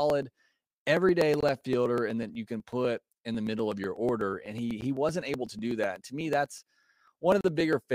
everyday left fielder and that you can put in the middle of your order. And he he wasn't able to do that. To me, that's one of the bigger